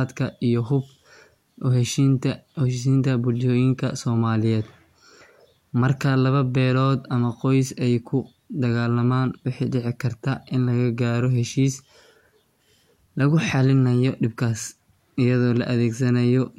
iyo xub heshinta ogeyisinta bulshooyinka somaliyeed. Marka laba belood ama qoys ey kudigaalaman wuxu dicikarta in laga gaaro heshiis laguxalinaayo dibkas iyado laadhegasanayo